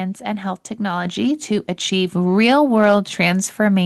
and health technology to achieve real world transformational